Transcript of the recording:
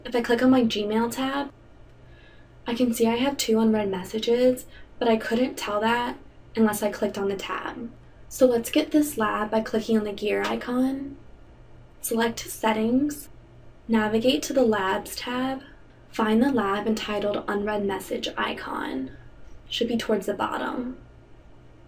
if I click on my Gmail tab, I can see I have two unread messages, but I couldn't tell that unless I clicked on the tab. So let's get this lab by clicking on the gear icon Select Settings, navigate to the Labs tab, find the lab entitled Unread Message icon. Should be towards the bottom.